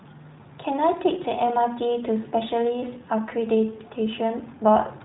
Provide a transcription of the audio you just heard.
can I take the M R T to Specialists Accreditation Board